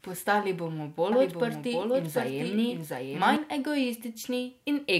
Postali bomo bolj odprti in vzajemni, manj egoistični in